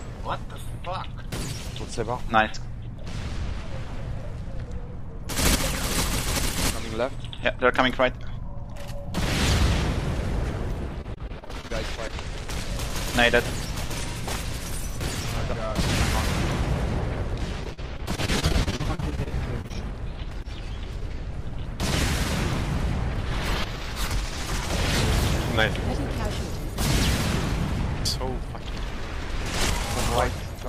What the fuck? What's about? Nice. Coming left? Yeah, they're coming right. guys fight. No, you're dead. Oh So fucking. From right